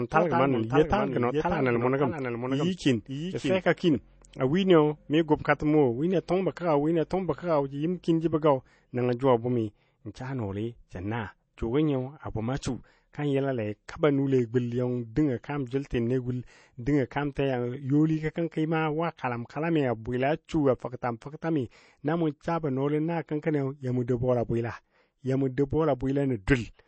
suta tal mʊno tal gəma nəl you tal gənɔ tal a nəl mʊnɔ gəm mi gʊkatəm wɔ wini tungbɔ kəga wʊnɨ a tungbɔ kəga jə yɨm kin jəbɔ gɔ nəngɔ jʊ a bʊmi saa nɔɔli sən naa jʊgɔ nyɨyo a bʊm a su ka yəlale kaba nule a gul mʊ dəngɔ kaam jəltɨnne a gul dəngɔ kaam tɛ yangyi youligɔ wo kalam kalammi a bwɨlam a su afəgtam fəgtami namʊ sabɔ nɔɔli naa kənkəni yamu dou bola bwɨla, yamu dou bola bwɨla nən